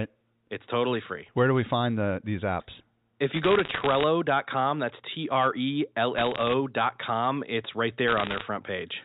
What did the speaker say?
It's totally free. Where do we find the these apps? If you go to Trello.com, that's T R E L L O.com, it's right there on their front page.